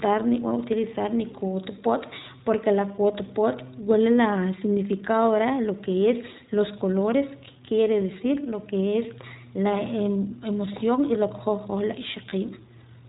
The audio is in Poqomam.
nib'an utilizar nikoot p'ot porque la koot p'ot wula la significado reh lo que es los colores que quiere decir lo que es la emoción y la hoj re' la ixoqiib'.